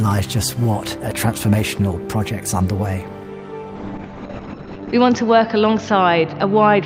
realise just what a transformational project's underway. We want to work alongside a wide